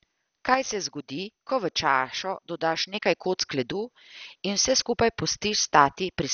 Kaj se zgodi, ko v čašo dodaš nekaj kock ledu in vse skupaj pustiš stati pri